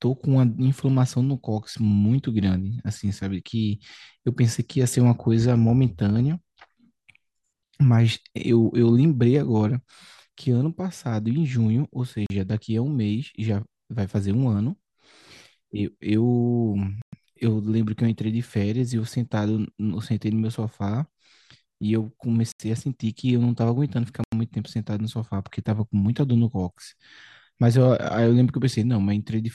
tô com uma inflamação no cóccix muito grande, assim, sabe? Que eu pensei que ia ser uma coisa momentânea, mas eu, eu lembrei agora que ano passado, em junho, ou seja, daqui a um mês, já vai fazer um ano, eu, eu, eu lembro que eu entrei de férias e eu sentado, no- eu sentei no meu sofá. E eu comecei a sentir que eu não estava aguentando ficar muito tempo sentado no sofá, porque estava com muita dor no cóccix. Mas eu, aí eu lembro que eu pensei, não, mas entrei de